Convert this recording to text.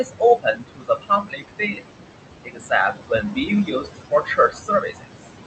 is open to the public daily, except when being used for church services.